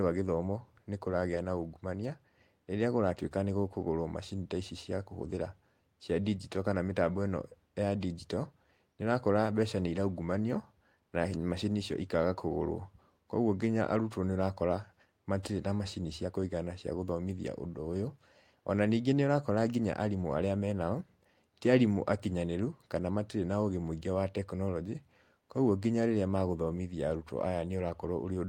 rwa gĩthomo nĩ kũragĩa na ungumania, rĩrĩa kũratwĩka nĩ gũkũgũrwo macini ta icia cia kũhũthĩra, cia ndigito kana mĩtambo ĩno ya ndigito, nĩ ũrakora mbeca nĩ iraungumanio, na macini icio ikaga kũgũrwo. Kogwo nginya arutwo nĩ ũrakora matirĩ na macini cia kũigana cia gũthomithia ũndũ ũyũ. Ona ningĩ nĩ ũrakora nginya arimũ arĩa menao, ti arimũ akinyanĩru, kana matirĩ na ũge mũingĩ wa tekinorinjĩ. Koguo nginya rĩrĩa magũthomithia arutwo aya nĩ ũrakorwo ũrĩ